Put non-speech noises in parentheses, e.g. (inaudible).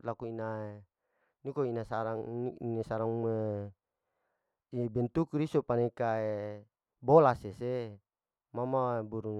laku ina e niko ina sarang e, (hesitation) ina sarang e bentuk riso paneka (hesitation) bola sese, ma ma burung